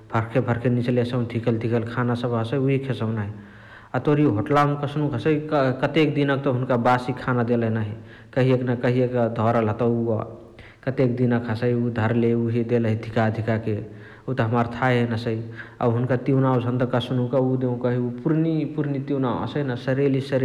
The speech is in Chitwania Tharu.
भर्खे भर्खे निझले हसहु धिकल धिकल खाना सबह हसइ उहे खेसहु नाही । अ तोर इअ होटलावमा कस्नुक हसइ कतेक दिनक हतउ हुनुका बासी खाना देलही नाही । कहियाक न कहियाक धरल हतउ उअ ।कतेक दिनक हसइ उअ धरले उहे देलही धिका धिकाके । उत हमार थाहे हैने हसइ । अ हुनुका तिउनावा झनत कसनुक पुर्नी पुर्नी तिउनावा हसइन सारीयैली